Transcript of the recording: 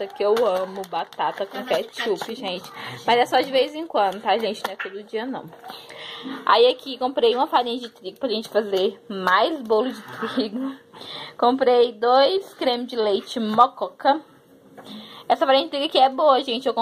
que eu amo batata com ketchup, gente. Mas é só de vez em quando, tá, gente? Não é todo dia, não. Aí aqui, comprei uma farinha de trigo pra gente fazer mais bolo de trigo. Comprei dois creme de leite mococa. Essa valentina aqui é boa, gente. Eu